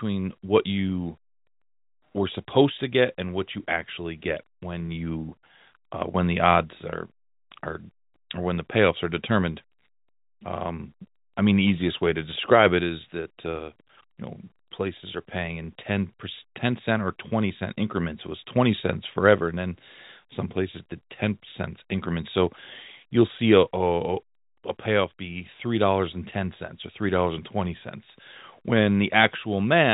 between what you were supposed to get and what you actually get when you uh, when the odds are are or when the payoffs are determined. Um, I mean, the easiest way to describe it is that uh, you know places are paying in 10, 10 cent or 20 cent increments. It was 20 cents forever. And then some places did 10 cents increments. So you'll see a, a, a payoff be $3.10 or $3.20 when the actual